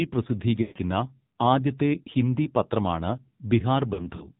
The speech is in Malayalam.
പ്രസിദ്ധീകരിക്കുന്ന ആദ്യത്തെ ഹിന്ദി പത്രമാണ് 'ബിഹാർബന്ധു.'